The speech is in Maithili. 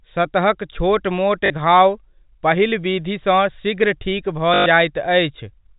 सतहक छोट मोट घाओ पहिल विधिसँ शीघ्र ठीक भऽ जाइत अछि।